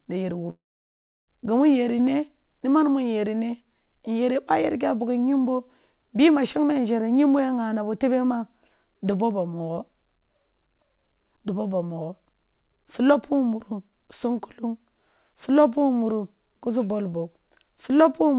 nay er wuru Gimu nyeri ne, niman ni nyeri ne, nyere bay er gi a bughi yimbo bi mashang me nzharu yimbo ya ghana bo, tebe man, dob oba mogho dob aba mogho si loppi nun muru sum kulung, su loppu wun muru ki si bol ɓugh, si loppu wun